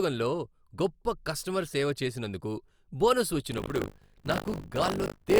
ఉద్యోగంలో గొప్ప కస్టమర్ సేవ చేసినందుకు బోనస్ వచ్చినప్పుడు నాకు గాల్లో